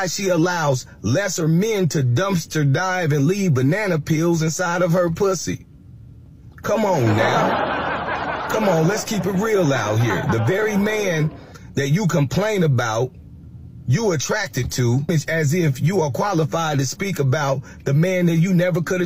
she allows lesser men to dumpster dive and leave banana peels inside of her pussy. Come on now. Come on, let's keep it real out here. The very man that you complain about, you attracted to, image as if you are qualified to speak about the man that you never could